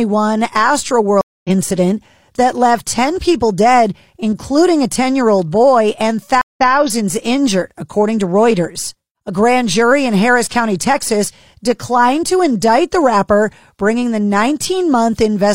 Astroworld incident that left 10 people dead, including a 10 year old boy, and thousands injured, according to Reuters. A grand jury in Harris County, Texas, declined to indict the rapper, bringing the 19 month